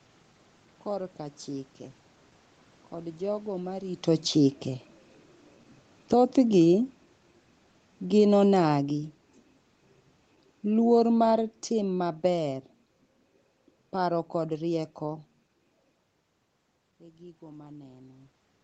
korka chike kod jogo marito chike. Thothgi, gin onagi, luor mar tim maber ,paro kod rieko ,e gigo maneno.